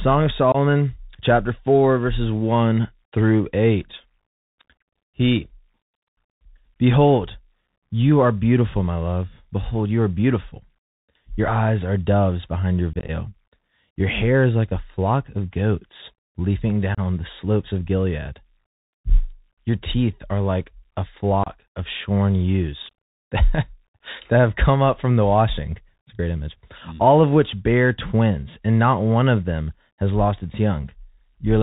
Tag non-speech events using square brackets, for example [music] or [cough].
Song of Solomon, chapter 4, verses 1 through 8. He, behold, you are beautiful, my love. Behold, you are beautiful. Your eyes are doves behind your veil. Your hair is like a flock of goats leaping down the slopes of Gilead. Your teeth are like a flock of shorn ewes [laughs] that have come up from the washing. It's a great image. Hmm. All of which bear twins, and not one of them has lost its young. Your